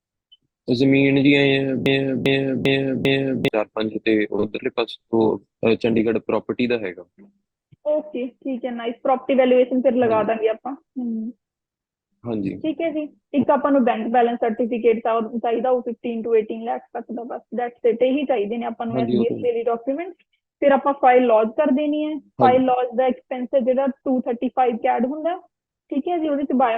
ਜ਼ਮੀਨ ਜੀ ਐਂ 4-5 ਤੇ ਉਧਰਲੇ ਪਾਸੇ ਤੋਂ ਚੰਡੀਗੜ੍ਹ ਪ੍ਰਾਪਰਟੀ ਦਾ ਹੈਗਾ ਓਕੇ ਠੀਕ ਹੈ ਨਾਈਸ ਪ੍ਰਾਪਰਟੀ ਵੈਲੂਏਸ਼ਨ ਫਿਰ ਲਗਾ ਦਾਂਗੇ ਆਪਾਂ ਹਾਂਜੀ ਠੀਕ ਹੈ ਜੀ ਇੱਕ ਆਪਾਂ ਨੂੰ ਬੈਂਕ ਬੈਲੈਂਸ ਸਰਟੀਫਿਕੇਟ ਚਾਹੀਦਾ ਉਹ 15 ਤੋਂ 18 ਲੱਖ ਤੱਕ ਦਾ ਬਸ ਦੈਟਸ ਇਟ ਇਹੀ ਚਾਹੀਦੇ ਨੇ ਆਪਾਂ ਨੂੰ ਐਸਬੀਐਸ ਦੇ ਡਾਕੂਮੈਂਟ ਫਿਰ ਆਪਾਂ ਫਾਈਲ ਲੌਂਚ ਕਰ ਦੇਣੀ ਹੈ ਫਾਈਲ ਲੌਂਚ ਦਾ ਐਕਸਪੈਂਸ ਹੈ ਜਿਹੜਾ 235 ਕੈਡ ਹੁੰਦਾ ਠੀਕ ਹੈ ਜੀ ਉਹਦੇ ਚ